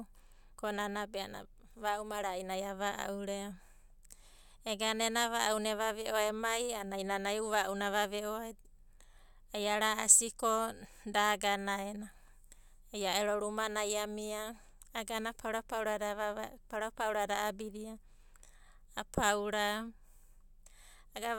ko nana be a'ana va'au rea. Egana ena va'auna ai ava ve'o ko da agana aena. Ai a'ero rumanai amia, agana paura paurada a'abidia a paura